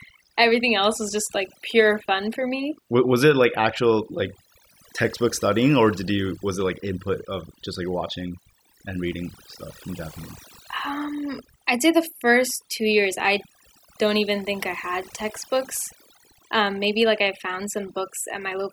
everything else was just like pure fun for me. Was it like actual like textbook studying or did you was it like input of just like watching and reading stuff in Japanese? Um, I'd say the first 2 years I don't even think I had textbooks. Um, maybe like I found some books at my local